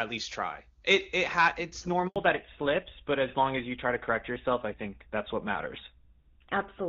at least try. It it ha- it's normal that it slips, but as long as you try to correct yourself, I think that's what matters.